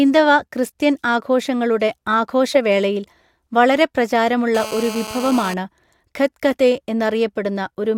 ഹൈന്ദവ, ക്രിസ്ത്യൻ ആഘോഷങ്ങളുടെ ആഘോഷവേളയിൽ വളരെ പ്രചാരമുള്ള ഒരു വിഭവമാണ് ഖത്ഖതെ എന്നറിയപ്പെടുന്ന ഒരു